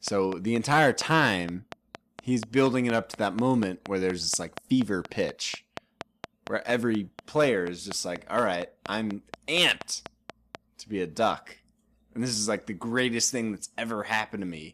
So the entire time, he's building it up to that moment where there's this like fever pitch where every player is just like, all right, I'm amped to be a duck. And this is like the greatest thing that's ever happened to me.